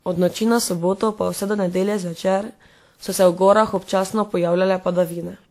Od noči na soboto pa vse do nedelje zvečer so se v gorah občasno pojavljale padavine.